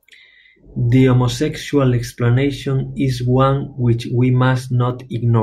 The homosexual explanation is one which we must not ignore.